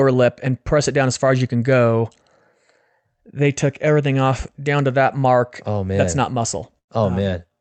lip and press it down as far as you can go, they took everything off down to that mark. Oh man, that's not muscle. Oh um, man.